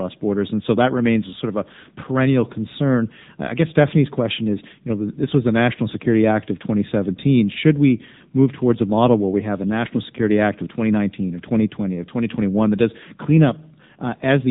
borders. And so that remains sort of a perennial concern. I guess Stephanie's question is, you know, the, this was the National Security Act of 2017. Should we move towards a model where we have a National Security Act of 2019, of 2020, of 2021 that does clean up uh, as the